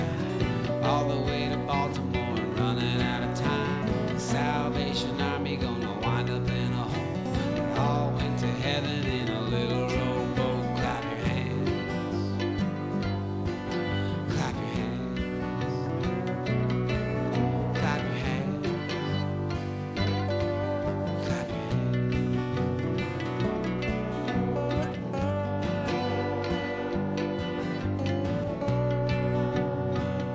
dime, all the way to Baltimore running out of time. The Salvation Army gonna wind up in a hole. All went to heaven